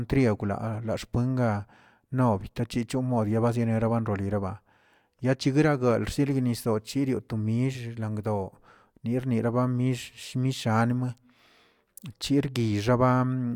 laa laxpuegaa mod tachichon mod nero bararinraba, yachira galdch yignisio chirioꞌ tomix langdoo nignira bam mill shmishamə, chirgui xaba